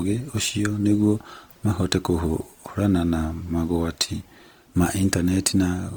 ũũgĩ ũcio nĩguo mahote kũhũrana na mogwati ma intaneti na